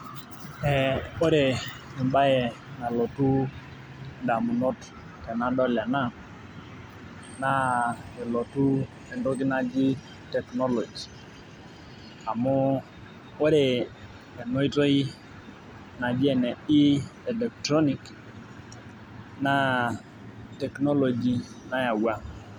Ee ore ebae nalotu damunot tenadol ena naa nelotu entoki naji technology amu ore ena oitoii naji ene electronic naa technology nayawua.